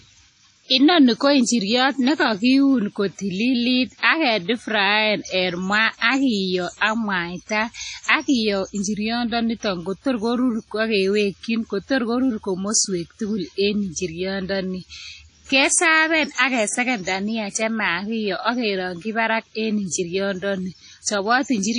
Inoni ko injiriot nekokiun kotililit ak kedeep fraen en maa ak kiyoo ak mwaita. Akiyoo injiriondonitok kotor koruur, akewekyiin Kotor korur komoswek tugul yekorur injiriondoni kesaven akesegen dhania chemakiyoo ak kerongyii barak en injiriondoni. Chobot